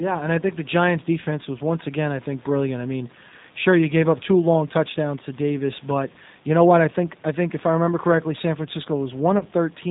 Yeah, and I think the Giants' defense was once again, I think, brilliant. I mean, sure you gave up two long touchdowns to Davis, but you know what? I think I think if I remember correctly, San Francisco was one of thirteen